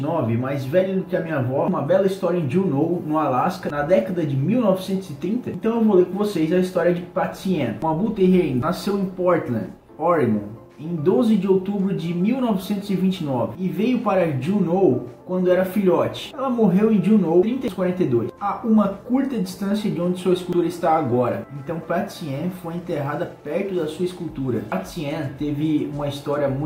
mais velha do que a minha avó, uma bela história em Juneau, no Alasca, na década de 1930. Então eu vou ler com vocês a história de Patsy Ann. Uma bull terrier inglesa nasceu em Portland, Oregon, em 12 de outubro de 1929 e veio para Juneau quando era filhote. Ela morreu em Juneau 30 1942, a uma curta distância de onde sua escultura está agora. Então Patien foi enterrada perto da sua escultura. Patien teve uma história